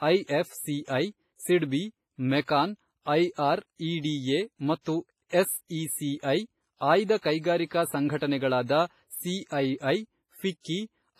IF CI, SIDBI, MECON, IREDA ಮತ್ತು SECI, ಆಯ್ದ ಕೈಗಾರಿಕಾ ಸಂಘಟನೆಗಳಾದ ಸಿಐಐ, ಫಿಕ್ಕಿ,